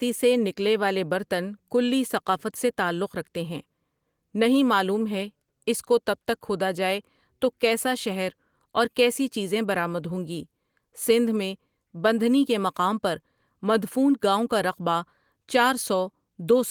سے نکلے والے برتن کلی ثقافت سے تعلق رکھتے ہیں نہیں معلوم ہے اس کو تب تک کھودا جائے تو کیسا شہر اور کیسی چیزیں برآمد ہوں گی سندھ میں بندھنی کے مقام پر مدفون گاؤں کا رقبہ چار سو دو